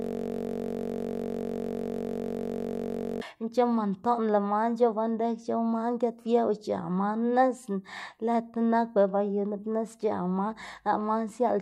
giat nc̲h̲ë mantonla man c̲h̲ow bandej c̲h̲ow man giat bië o c̲h̲a man nisna lëd tinak dela ba yu nup nis c̲h̲a man nap lëꞌ man siala